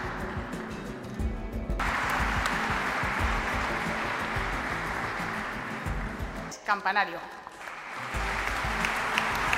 Campanario.